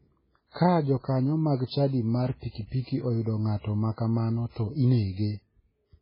Ka jokanyo mag chadi mar pikipiki oyudo ng'ato ma kamano to inege.